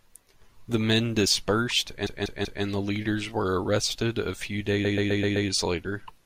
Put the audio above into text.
The men dispersed and the leaders were arrested a few days later.